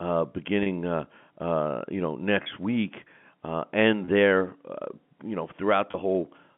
beginning, you know, next week and there, you know, throughout the whole